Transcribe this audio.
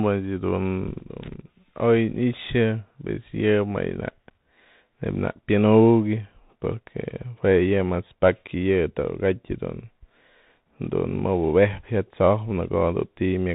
më yë dun o'oy nixa'an pues yë më na'ak neib na'ak plunë'ëkë porque jue yë mas pakia yë to'ogatyë dun dun mëbu'upepjë jya tso'ojpë në ko'o dun ti'i myak